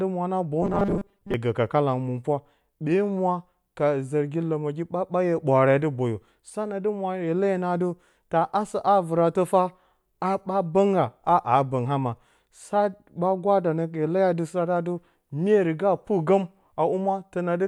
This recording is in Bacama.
ɓe mwe ka zɨrgi ləməgi ɓa ɓaye ɓwaare a dɨ boyə sa na dɨ mwe hye leyə na dɨ ta asə a ha vɨratə fah a ɓa bəgra a a bəng ama sa ɓa gwada nə ye leya dɨ sa ta dɨ mye riga pɨr gəm a humwa təna dɨ